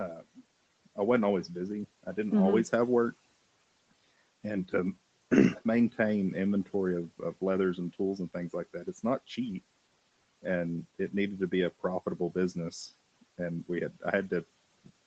uh, I wasn't always busy. I didn't mm-hmm. always have work, and to maintain inventory of, of leathers and tools and things like that, it's not cheap, and it needed to be a profitable business. And we had I had to.